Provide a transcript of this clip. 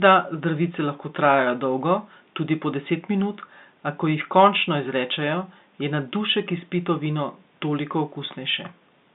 zdravice lahko trajajo dolgo, tudi po deset minut, a ko jih končno izrečejo, je na dušek izpito vino toliko okusnejše.